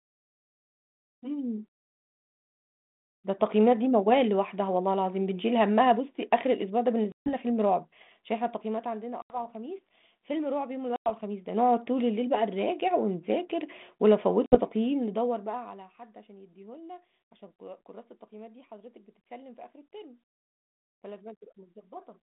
عام ده التقييمات دي موال لوحدها والله العظيم بنشيل همها بصي اخر الاسبوع ده بالنسبه لنا فيلم رعب عشان احنا التقييمات عندنا وخميس فيلم رعب يوم الاربع والخميس ده نقعد طول الليل بقى نراجع ونذاكر ولو فوتنا تقييم ندور بقى على حد عشان يديهولنا عشان كرا- كراسه التقييمات دي حضرتك بتتسلم في اخر الترم فلازم تبقى متظبطه